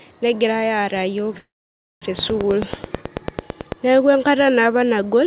aara yiol tesukul neaku enkata nagol